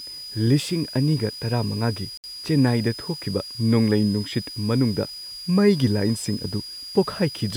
꯲꯰꯱꯵ꯒꯤ ꯆꯦꯟꯅꯥꯏꯗ ꯊꯣꯛꯈꯤꯕ ꯅꯣꯡꯂꯩ-ꯅꯨꯡꯁꯤꯠ ꯃꯅꯨꯡꯗ ꯃꯩꯒꯤ ꯂꯥꯏꯟꯁꯤꯡ ꯑꯗꯨ ꯐꯥꯎꯍꯜꯂꯤ